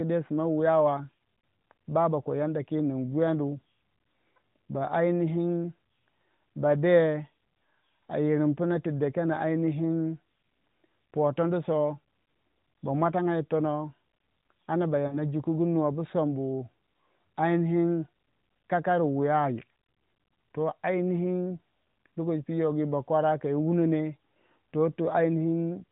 gade siman wiyawa ba ba koh yanda guyandi ba ainihin ba de irin punai tu dekeni ainihin poh du sor ba mmwatanga yitono tonou anda ba yanna jukugu nobu sombu ainihin kakari wiyau toh ainihin pu yi yogi bakwara kayi wunine toh to ainihin